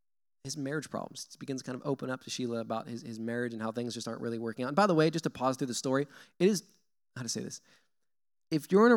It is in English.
his marriage problems. He begins to kind of open up to Sheila about his, his marriage and how things just aren't really working out. And by the way, just to pause through the story, it is, how to say this, if you're in a